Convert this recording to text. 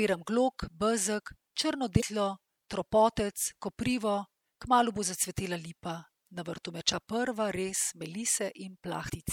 nabiram glog, bezeg, črno deteljo, trpotec, koprivo, kmalu bo zacvetela lipa, na vrtu me čaka prva rez melise in plahtice.